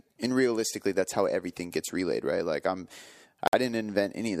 and realistically, that's how everything gets relayed, right? Like I'm, I didn't invent any of